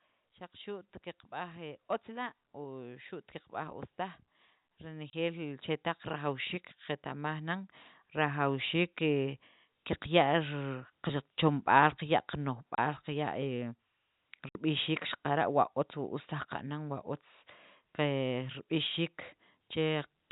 Xaq xu't qab'aj otz la' o xu't qaqb'aj otz taj, renejeel li chetaq rajawxiik qaqeta'maj nan, rajawxiik qaqya' kachomb'aal, qaya' qano'jb'al, qaya' hehehe rib'ixiik xaqara' wa otz wa otz taj qa'nan wa otz rib'ixiik che